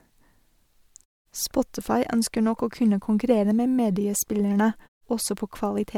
Spotify ønsker nok å kunne konkurrere med mediespillerne - også på kvalitet.